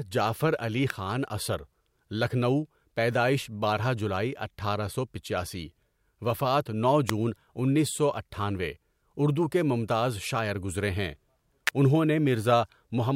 جعفر علی خان اثر لکھنو یپیدائش بارہ جولائی اٹھارہ سو پچاسی وفات نو جون انیس سو اٹھانوے اردو کے ممتاز شاعر گزرے ہیں انہوں نے مرزا محمد